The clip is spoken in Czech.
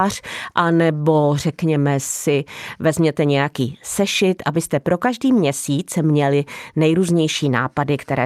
anebo řekněme si, vezměte nějaký sešit, abyste pro každý měsíc měli nejrůznější nápady, které